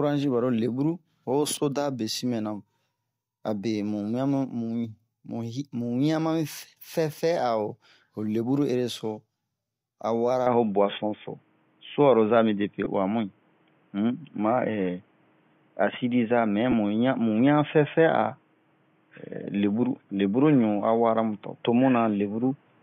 oranzi baro leburu o'yo soda besimɛna mu abe mu hi mu miyan ma mi fɛfɛ a'o leburu ereso a wara o boisson so suaroza midepeuwa mui um ma eee acide za mɛ mu wiyan fɛfɛ a leburuleburuɲu a wara mu to muna leburu